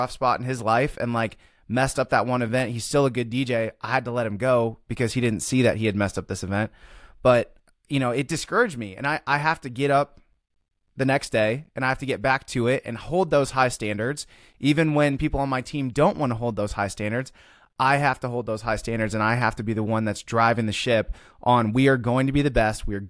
rough spot in his life and like messed up that one event. He's still a good DJ. I had to let him go because he didn't see that he had messed up this event. But, you know, it discouraged me. And I, I have to get up the next day and I have to get back to it and hold those high standards. Even when people on my team don't want to hold those high standards, I have to hold those high standards and I have to be the one that's driving the ship on we are going to be the best, we are